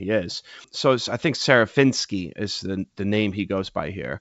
is. So I think Serafiński is the the name he goes by here,